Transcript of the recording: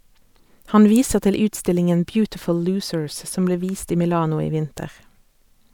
Han viser til utstillingen «Beautiful Loosers» som ble vist i Milano i vinter.